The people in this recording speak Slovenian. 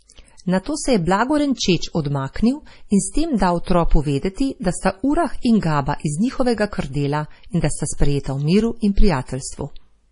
Nato se je blago renčeč odmaknil in s tem dal tropu vedeti, da sta Urah in Gaba iz njihovega krdela in da sta sprejeta v miru in prijateljstvu.